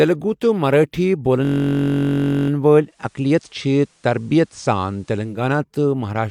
تلگو تہٕ مراٹھی بولن وٲلۍ اقلیتہٕ چھِ ترتیٖب ساں تلنگانہ تہٕ مہاراشٹر